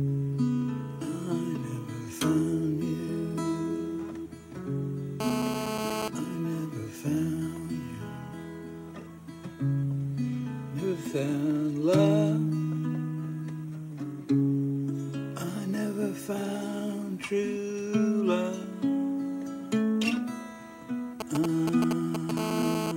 I never found you. I never found you. Never found love. I never found truth.